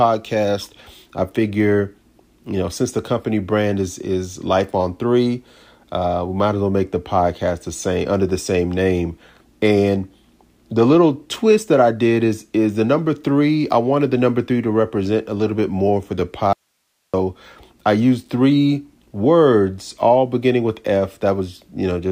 podcast, I figure, you know, since the company brand is, is life on three, uh, we might as well make the podcast the same under the same name. And the little twist that I did is is the number three. I wanted the number three to represent a little bit more for the podcast, so I used three words all beginning with F. That was you know